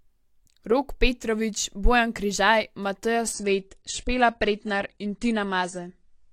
Rok Petrovič, Bojan Križaj, Mateja Svet, Špela Pretnar in Tina Maze.